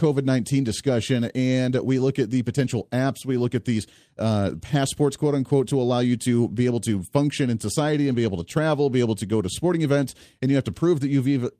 COVID 19 discussion and we look at the potential apps, we look at these uh, passports, quote unquote, to allow you to be able to function in society and be able to travel, be able to go to sporting events, and you have to prove that you've